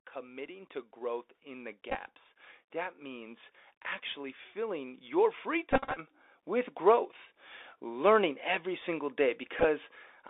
committing to growth in the gaps. That means actually filling your free time with growth, learning every single day because